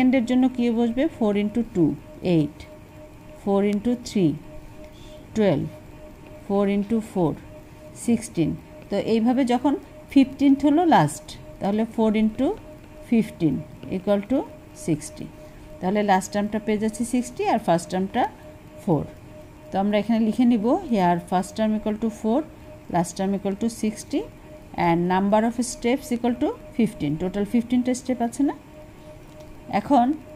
সেকেন্ডের জন্য কী বসবে four into two eight 4 into three twelve four into four sixteen তো এইভাবে যখন ফিফটিন্থ হলো লাস্ট তাহলে four into fifteen equal to sixty তাহলে লাস্ট টার্মটা পেয়ে যাচ্ছি সিক্সটি আর ফার্স্ট টার্মটা ফোর তো আমরা এখানে লিখে নিব here first term equal to four last term equal to sixty and number of steps equal to fifteen total ফিফটিনটা স্টেপ আছে না এখন